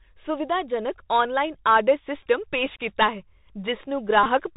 ਸੁਵਿਧਾਜਨਕ online order system ਪੇਸ਼ ਕੀਤਾ ਹੈ ਜਿਸ ਨੂੰ ਗ੍ਰਾਹਕ